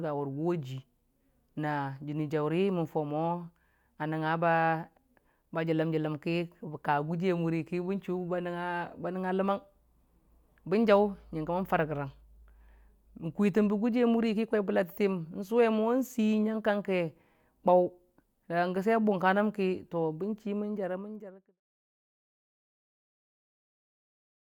warigʊ a jəni- jauri mən fau mo ba nəngnga ba jələn- jələnki ki kən kwitən laate ko namte ka gʊji a mʊri ki bən chu ba nəngnga ləmang bən jam ngənke mən fare gərən, nkwitən bə gʊji a mʊri ki kwai bə latətətiyəm suwe mo si nyenke kam ge bun kanəm ki mən jare mən jare ki da mən jau tiir, bərki nyabe